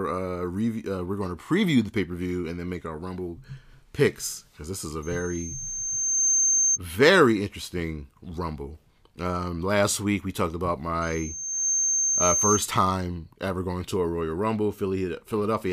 uh, review uh, we're gonna preview the pay per view and then make our Rumble picks because this is a very very interesting Rumble. Um, last week we talked about my uh, first time ever going to a Royal Rumble. Philly, Philadelphia